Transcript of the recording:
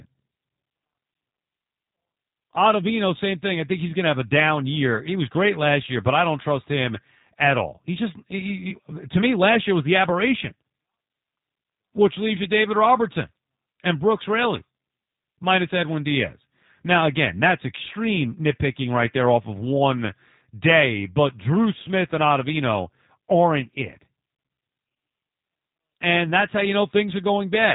Ottavino, same thing. I think he's going to have a down year. He was great last year, but I don't trust him at all. He's just, he, he, to me, last year was the aberration, which leaves you David Robertson and Brooks Raley, minus Edwin Diaz. Now, again, that's extreme nitpicking right there off of one day, but Drew Smith and Ottavino aren't it. And that's how you know things are going bad.